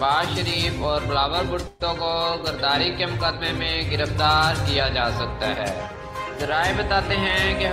शहबाज शरीफ और बलावर भुट्टो को गर्दारी के मुकदमे में गिरफ्तार किया जा सकता है राय बताते हैं कि